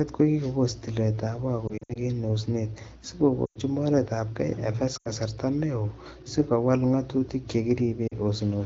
kokipos tiletab bokoinik en osnet, sikookochi mornetab KFS, kasarta neo so kowal ngatutik cheribe osnosiek.